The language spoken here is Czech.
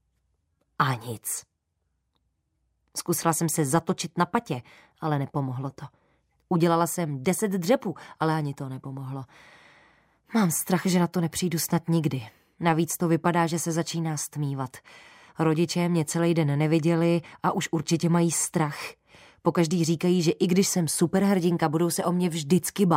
A nic. Zkusila jsem se zatočit na patě, ale nepomohlo to. Udělala jsem deset dřepů, ale ani to nepomohlo. Mám strach, že na to nepřijdu snad nikdy. Navíc to vypadá, že se začíná stmívat. Rodiče mě celý den neviděli a už určitě mají strach. Pokaždý říkají, že i když jsem superhrdinka, budou se o mě vždycky